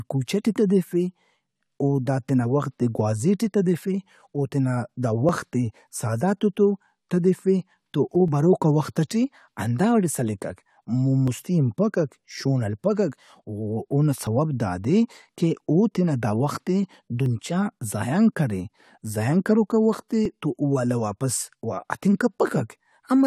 کوچہ ٹی تدیفے۔ او تینا دا وخت ئے گوازی ٹی تدیفے۔ او تینا دا وخت ئے سہدارتے تو تدیفے۔ تو او بروکا وخت ئٹے ہنداڑے سلِکک۔ مون مستی ہنپکک، شون ہلپکک۔ او اونا سوب داد اے کہ او تینا دا وخت ئے دہن چا ضایان کرے، ضایان کروکا وخت ئے تو او ولدا واپس ہتنگ کپکک۔ امر